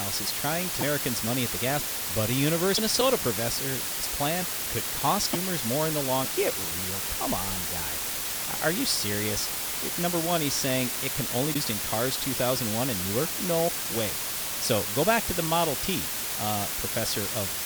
House is trying to Americans money at the gas but a University Minnesota professor, plan could cost consumers more in the long Get real. Come on, guy. Are you serious? It, number one, he's saying it can only used in cars 2001 and newer. No way. So go back to the Model T. Uh, professor of